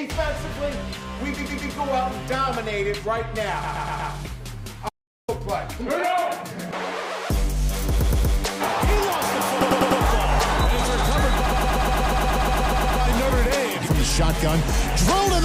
defensively, we go out and dominate it right now. All go play. Turn up! shotgun. Drilled in